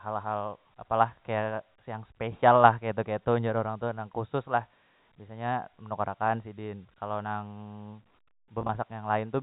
hal- hal apalah kaya yang spesial lah ketu- ketu jar orang tu nang khusus lah biasanya menukar akan sidin kalo nang bemasak yang lain tu